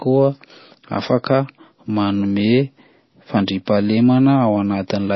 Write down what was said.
koa afaka manome fandriam-pahalemana ao anatin'ilay